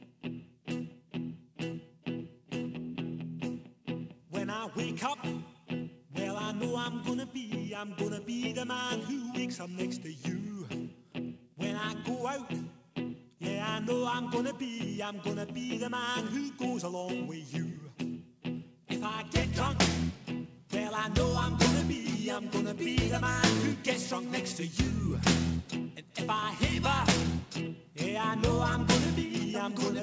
When I wake up, well, I know I'm gonna be, I'm gonna be the man who wakes up next to you. When I go out, know I'm gonna be, I'm gonna be the man who goes along with you. If I get drunk, well, I know I'm gonna be, I'm gonna be the man who gets drunk next to you. And if I haver, yeah, I know I'm gonna be, I'm gonna